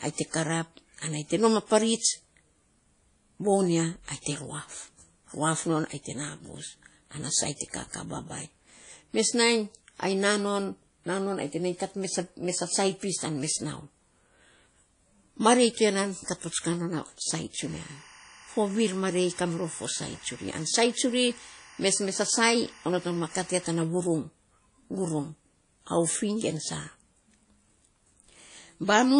ai te karap ai te nom a parits voun ya ai te ruaf. Ruaf non ai te na bus ana saii te kaka babainy. Mes nainy ai na non ai te nainy kat mes a saii pis tan mes nau. Marei to ya nan kat patsukan non a saii tsunia. Fo vir marei kamiror fo saii tsuri. An fo saii, mesmes a saii onot non ma kat ya tana vurung. Vurung, aufiny gen sa. Banus